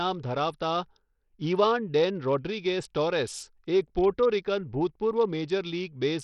ઉપનામ ધરાવતા ઈવાન ડેન રોડ્રિગેઝ ટોરેસ, એક પોર્ટો રિકન ભૂતપૂર્વ મેજર લીગ